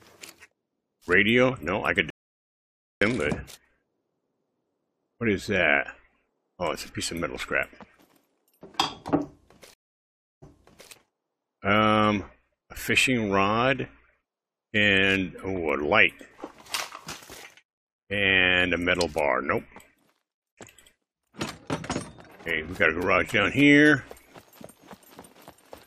Radio? No, I could them, but... What is that? Oh, it's a piece of metal scrap. Um, a fishing rod and oh, a light and a metal bar. Nope. Okay, we got a garage down here.